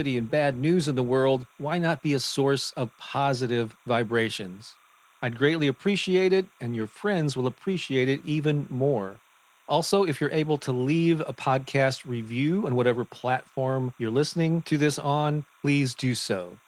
and bad news in the world. Why not be a source of positive vibrations? I'd greatly appreciate it, and your friends will appreciate it even more. Also, if you're able to leave a podcast review on whatever platform you're listening to this on, please do so.